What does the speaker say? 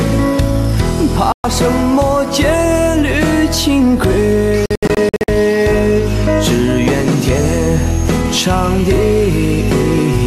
怕什么戒律清规？只愿天长地